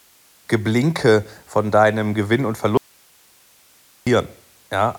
Geblinke von deinem Gewinn- und ignorieren. Ja,